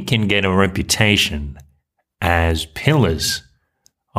can get a reputation as pillars